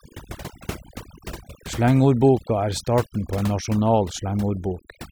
Slangordboka er starten på en nasjonal slangordbok.